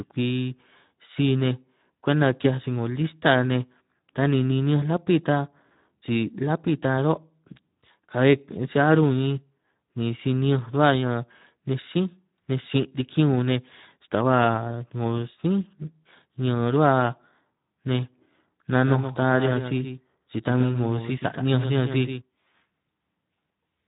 sichukwi sij nej, kwenta ki'hiaj si 'ngo lista nej ta ni ni ni niñanj lapí ta si lapí ta ro' kabbe' si arun ninj, ni si niñanj ruba ñan nej sí nej sin' tiki'ñun nej, sta ba 'ngo sí ñaan ruhua nej nanunj ta riñan sij, si ta min 'ngo si sa' ni'ñanj riñan sij.